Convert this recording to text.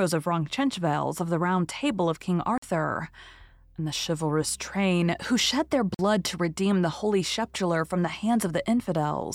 of Roncesvalles of the Round Table of King Arthur, and the chivalrous train who shed their blood to redeem the holy Sepulchre from the hands of the infidels.